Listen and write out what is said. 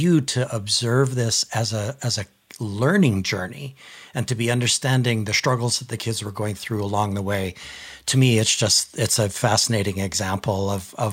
you to observe this as a as a learning journey and to be understanding the struggles that the kids were going through along the way to me it's just it's a fascinating example of of